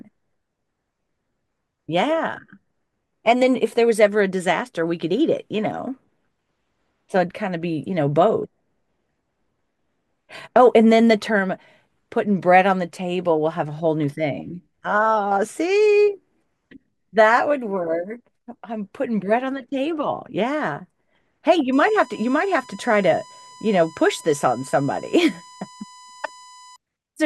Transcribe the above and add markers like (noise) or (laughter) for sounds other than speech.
Yeah. And then if there was ever a disaster, we could eat it, you know. So it'd kind of be, you know, both. Oh, and then the term putting bread on the table will have a whole new thing. Oh, see? That would work. I'm putting bread on the table. Yeah. Hey, you might have to you might have to try to, you know, push this on somebody. (laughs) Is there